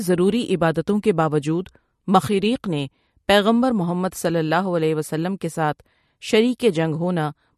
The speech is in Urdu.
ضروری عبادتوں کے باوجود مخیریق نے پیغمبر محمد صلی الله علیه وسلم کے ساتھ شریک جنگ ہونا